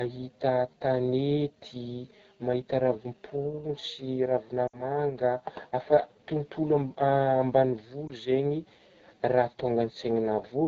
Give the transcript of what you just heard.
mahita tanety, mahita ravim-pontsy ,ravigna manga afa tontolo ambanivolo zegny raha tônga an-tsaignanah